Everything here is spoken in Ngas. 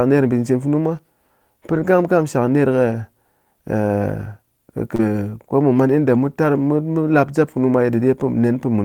ner kɨ nbi chɨn chɨn funu mwa pɨn kamkam shak ner kɨ ko mu man inda mu tar mu mu lap jep funu dɨde nen pɨn mun